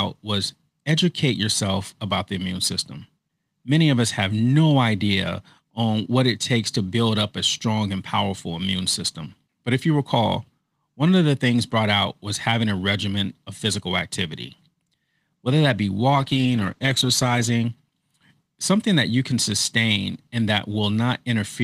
out was educate yourself about the immune system. Many of us have no idea on what it takes to build up a strong and powerful immune system. But if you recall, one of the things brought out was having a regimen of physical activity, whether that be walking or exercising, something that you can sustain and that will not interfere